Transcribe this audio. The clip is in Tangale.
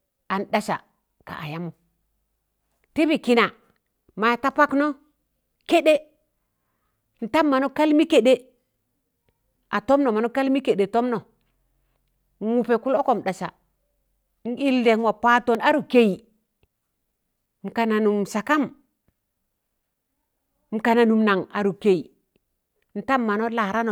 an ɗasa ka ayamụm tịbị kịna maya ta paknọ kẹɗẹ ntam mọna kalmị kẹɗẹ atọmnọ mọna kalmị kẹɗẹ tọmnọ nwụpẹ kụlọkọm ɗasa n yịldẹ n wa pattọn adụk kẹị n kana nụm sakam n kana nụm nan adụk kẹị ntam mana Laranọ